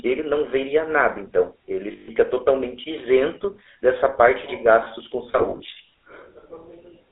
dele, não veria nada. Então, ele fica totalmente isento dessa parte de gastos com saúde.